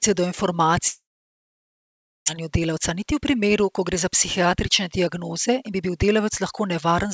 do informacije stanju delavca niti v primeru, ko gre za psihiatrične diagnoze in bi bil delavec lahko nevaren